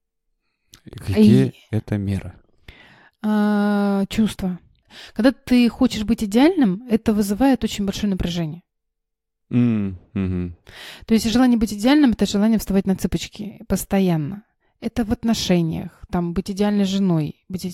Где И... эта мера? А, чувства. Когда ты хочешь быть идеальным, это вызывает очень большое напряжение. Mm-hmm. То есть желание быть идеальным — это желание вставать на цыпочки постоянно это в отношениях, там, быть идеальной женой, быть